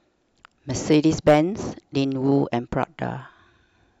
Mercedes Benz Ling Wu and Prada